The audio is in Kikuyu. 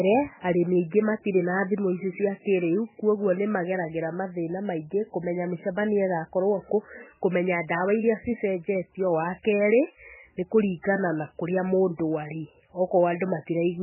arĩmi aingĩ matirĩ na thimũ ici cia kĩrĩu, kuoguo nĩ mageragĩra mathĩna maingi, kũmenya mĩcemanio igakorwo kũ, kũmenya ndawa iria cicenjetio. Wa keerĩ, nĩ kũringana na kũrĩa mũndũ arĩ. Okorwo andũ matiraiguithania.